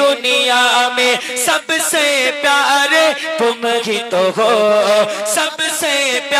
दुनिया में सबसे प्यारे तुम ही तो हो सबसे